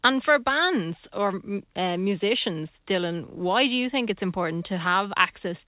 And for bands or uh, musicians, Dylan, why do you think it's important to have access